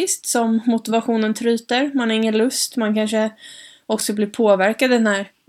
som motivationen tryter, man har ingen lust, man kanske också blir påverkad den här